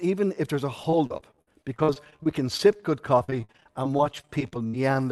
even if there's a holdup, because we can sip good coffee and watch people meander